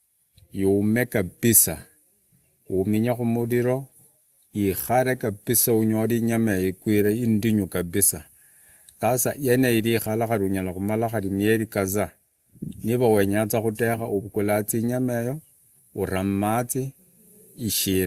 yuume kabisa, uminye kumuliro ikare kabisa unyore inyama yeyo igwire indinyu kabisa sasa yeneo ilikara unyarakumara mieri kadhaa, niva wenyaza kudeka uvagula za inyama yeneyo uramai ishinda